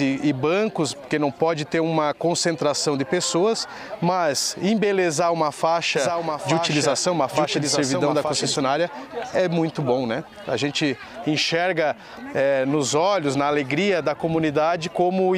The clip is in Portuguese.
e, e bancos, porque não pode ter uma concentração de pessoas, mas embelezar uma faixa de utilização, uma faixa de servidão da concessionária é muito bom, né? A gente enxerga é, nos olhos, na alegria da comunidade, como